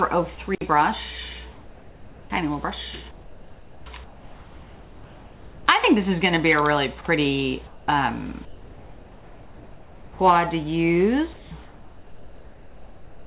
03 brush, tiny little brush. I think this is gonna be a really pretty um, quad to use.